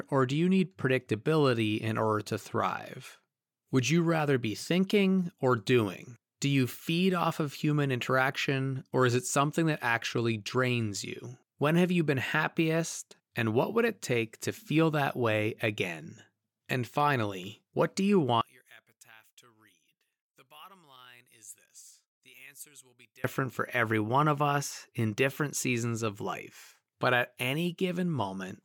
or do you need predictability in order to thrive? Would you rather be thinking or doing? Do you feed off of human interaction, or is it something that actually drains you? When have you been happiest, and what would it take to feel that way again? And finally, what do you want your epitaph to read? The bottom line is this the answers will be different for every one of us in different seasons of life. But at any given moment,